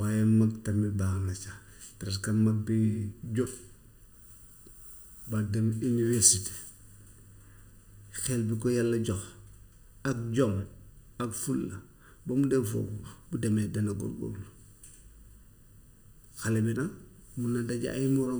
waaye mag tamit baax na sa, presque mag bi jot ba dem université xel bi ko yàlla jox ak jom ak fulla ba mu dem foofu bu demee dana góor-góorlu. Xale bi nag mun na daje ay moromam